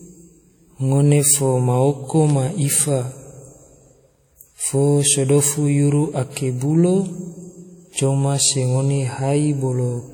ngone fo ma oko ma ifa, fo so dofu yuru ake bulo, coma se ngone hai bolo